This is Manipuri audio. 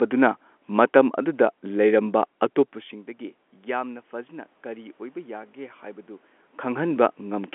ꯃꯇꯝ ꯑꯗꯨꯗ ꯂꯩꯔꯝꯕ ꯑꯇꯣꯞꯄꯁꯤꯡꯗꯒꯤ ꯌꯥꯝꯅ ꯐꯖꯅ ꯀꯔꯤ ꯑꯣꯏꯕ ꯌꯥꯒꯦ ꯍꯥꯏꯕꯗꯨ ꯈꯪꯍꯟꯕ ꯉꯝꯈꯤ